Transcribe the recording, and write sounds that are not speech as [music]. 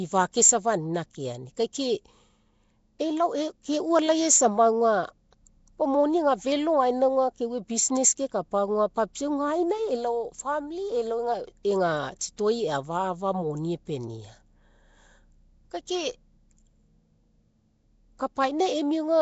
ifake safa anina akeani kai ke elao [hesitation] keualai ai aisama auga pau moni ega felo auga keue business kekapa auga, papiau gaina elao, famili elao ega tsitoai eafafa moni epenia. Kai ke kapaina emia auga